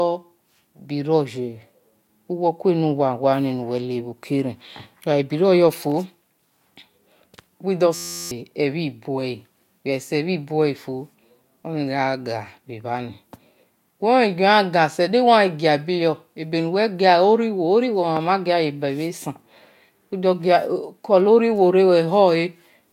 doburio ye eni uwa-wa ni owe gha burro yo fo, uwi dose-ebhi buele, uwe gha luoni fo oghi doh gha ga bhe-bha omhen egio yan ga se oriwo amama gin ye-eba bhe-esan ugha kolo-oriwo re ho-le